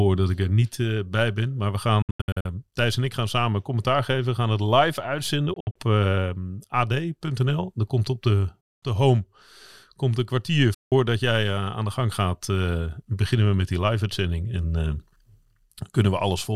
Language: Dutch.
hoor dat ik er niet eh, bij ben. Maar we gaan, uh, Thijs en ik gaan samen commentaar geven. We gaan het live uitzenden op eh, ad.nl. Dan komt op de, de home. Komt een kwartier voordat jij aan de gang gaat, beginnen we met die live uitzending. En kunnen we alles